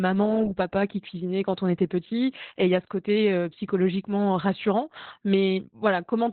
maman ou papa qui cuisinait quand on était petit. Et il y a ce côté euh, psychologiquement rassurant. Mais voilà, comment